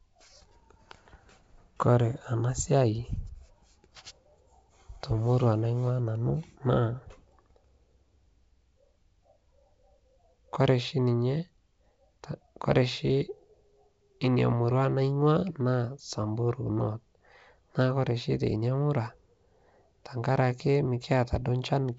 kore anaa siai tomurua naingua nanuu naa kore shi ninyee, kore shi inia murua naingua samburu North naa kore shi teinia murua tankarakee mikiata duo nchan